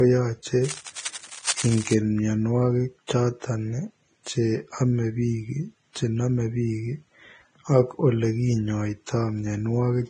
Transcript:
yachei ingen mianwagik chotoon cheame biik chename biik ak ole kinyaitaa mianwagik